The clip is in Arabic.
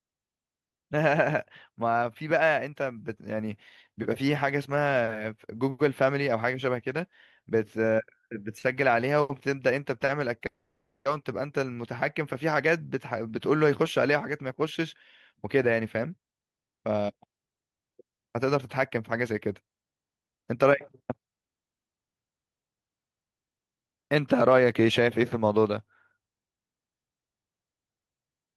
ما في بقى انت بت يعني بيبقى في حاجه اسمها جوجل فاميلي او حاجه شبه كده بت بتسجل عليها وبتبدا انت بتعمل اكونت تبقى انت المتحكم ففي حاجات بتح... بتقول له يخش عليها وحاجات ما يخشش وكده يعني فاهم فهتقدر تتحكم في حاجه زي كده انت رايك انت رايك ايه شايف ايه في الموضوع ده